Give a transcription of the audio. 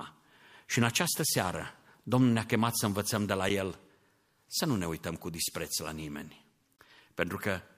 Și în această seară, Domnul ne-a chemat să învățăm de la El, să nu ne uităm cu dispreț la nimeni pentru că